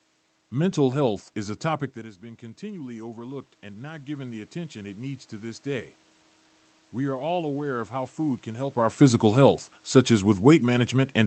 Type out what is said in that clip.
Mental health is a topic that has been continually overlooked and not given the attention it needs to this day. We are all aware of how food can help our physical health, such as with weight management and